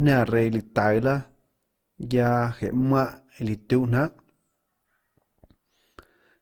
jniánã reã iã lùã taøå laà guiaâ jeê mánhã lùã tiuhâ